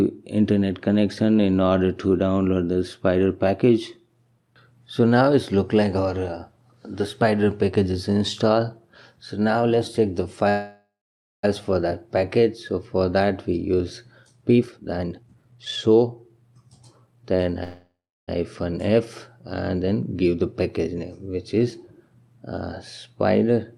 internet connection in order to download the Spyder package so now it's look like our uh, the Spyder package is installed so now let's check the files for that package so for that we use pip then show then hyphen f and then give the package name which is uh, spider